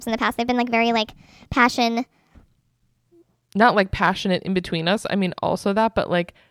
in the past, they've been like very like passion, not like passionate in between us. I mean, also that, but like